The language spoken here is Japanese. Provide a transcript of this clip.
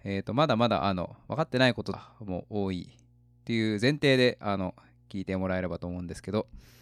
えっ、ー、と、まだまだあの、分かってないことかも多いっていう前提で、あの、聞いてもらえればと思うんですけど、